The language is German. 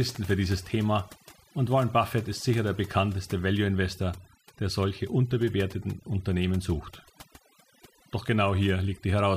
für dieses Thema und Warren Buffett ist sicher der bekannteste Value Investor, der solche unterbewerteten Unternehmen sucht. Doch genau hier liegt die